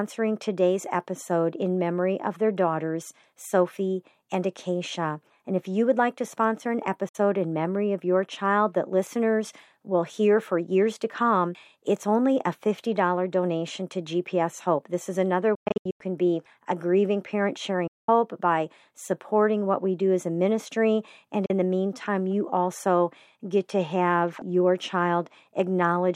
sponsoring today's episode in memory of their daughters, Sophie and Acacia. And if you would like to sponsor an episode in memory of your child that listeners will hear for years to come, it's only a $50 donation to GPS Hope. This is another way you can be a grieving parent sharing hope by supporting what we do as a ministry. And in the meantime, you also get to have your child acknowledged